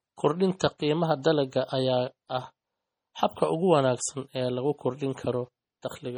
Kordhinta qiimaha dalagga ayaa ah habka ugu wanaagsan ee lagu kordhin karo dakhliga.